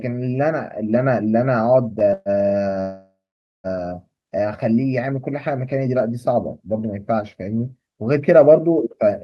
لكن اللي انا اللي انا اللي انا اقعد آه، آه، اخليه يعمل كل حاجه مكاني دي لا دي صعبه برضه ما ينفعش فاهمني وغير كده برضه